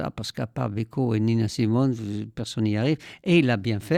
parce qu'à part Beko et Nina Simone, personne n'y arrive. Et il a bien fait,